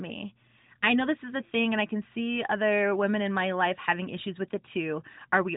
me. I know this is a thing, and I can see other women in my life having issues with it too. Are we